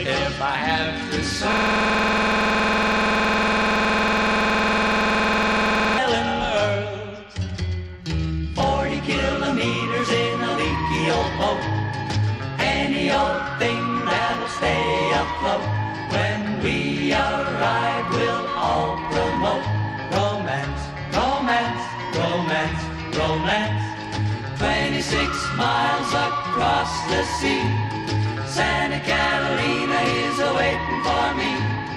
If I have to swim, island girls. Forty kilometers in a leaky old boat. Any old thing that'll stay afloat. When we arrive, we'll all promote romance, romance, romance, romance. 26 miles across the sea. Santa Catalina is waiting for me.